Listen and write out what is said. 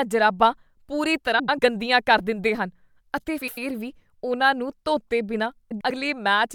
ਜੁਰਾਬਾਂ ਪੂਰੀ ਤਰ੍ਹਾਂ ਗੰਦੀਆਂ ਕਰ ਦਿੰਦੇਹਨ ਅਤੇ ਫਿਰ ਵੀ ਉਨ੍ਹਾਂ ਨੂੰ ਧੋਤੇ ਬਿਨਾਂ ਅਗਲੇ ਮੈਚ